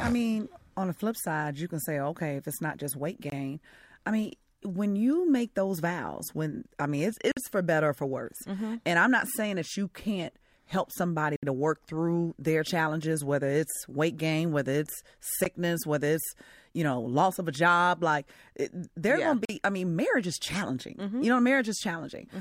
i mean on the flip side you can say okay if it's not just weight gain i mean when you make those vows, when I mean it's it's for better or for worse. Mm-hmm. And I'm not saying that you can't help somebody to work through their challenges, whether it's weight gain, whether it's sickness, whether it's, you know, loss of a job. Like, it, they're yeah. going to be, I mean, marriage is challenging. Mm-hmm. You know, marriage is challenging.